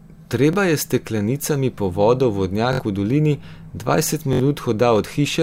Treba je s steklenicami po vodo v vodnjak v dolini, dvajset minut hoda od hiše